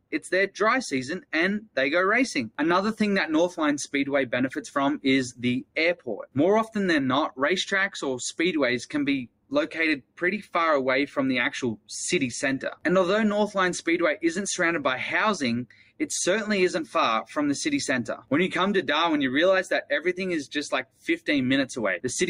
it's their dry season and they go racing. Another thing that Northline Speedway benefits from is the airport. More often than not, racetracks or speedways can be located pretty far away from the actual city centre. And although Northline Speedway isn't surrounded by housing, it certainly isn't far from the city centre. When you come to Darwin, you realise that everything is just like 15 minutes away. The city